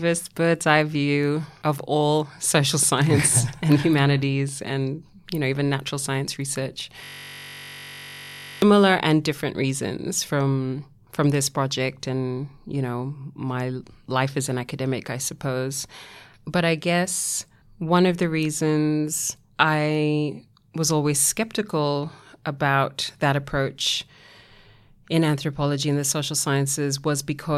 bird's eye view of all social science and humanities and you know, even natural science research similar and different reasons from from this project and you know my life as an academic i suppose but i guess one of the reasons i was always skeptical about that approach in anthropology and the social sciences was